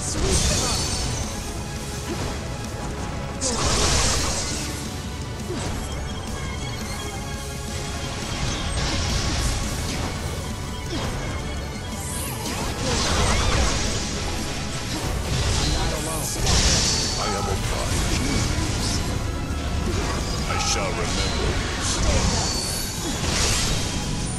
shall remember.